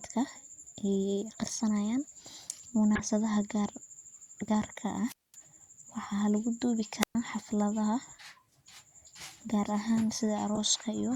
ey aqrisanaya munaasabada gaarka waxaa laguduubi xafladha gaar ahaan sidha arooska iyo